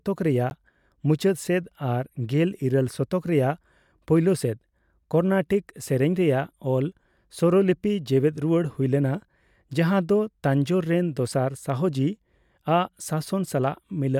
ᱥᱚᱛᱚᱠ ᱨᱮᱭᱟᱜ ᱢᱩᱪᱟᱹᱫ ᱥᱮᱫ ᱟᱨ ᱜᱮᱞ ᱤᱨᱟᱹᱞ ᱥᱚᱛᱚᱠ ᱨᱮᱭᱟᱜ ᱯᱳᱭᱞᱳ ᱥᱮᱫ ᱠᱚᱨᱱᱟᱴᱤᱠ ᱥᱮᱨᱮᱧ ᱨᱮᱭᱟᱜ ᱚᱞ ᱥᱚᱨᱚᱞᱤᱯᱤ ᱡᱮᱣᱮᱫ ᱨᱩᱣᱟᱹᱲ ᱦᱩᱭᱞᱮᱱᱟ, ᱡᱟᱦᱟᱸ ᱫᱚ ᱛᱟᱧᱡᱳᱨ ᱨᱮᱱ ᱫᱚᱥᱟᱨ ᱥᱟᱦᱚᱡᱤ ᱟᱜ ᱥᱟᱥᱚᱱ ᱥᱟᱞᱟᱜ ᱢᱤᱞᱟᱹᱜᱼᱟ